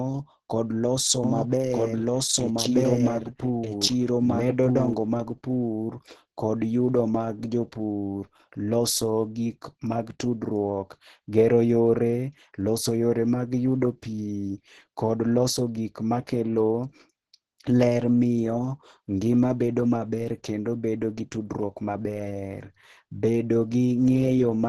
kod loso maber e chiro mag pur medo dongo mag pur kod yudo mag jopur .Loso gik mag tudruok, gero yore, loso yore mag yudo pii kod loso gik makelo ler miyo ngima bedo maber kendo bedogi tudruok maber. Bedo gi ngeyo